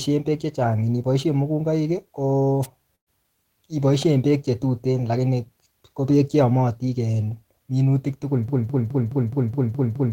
beek che chang niboisien mukungoik ii ko, iboisien beek che tuten lakini ko beek che yomotin minutik tugul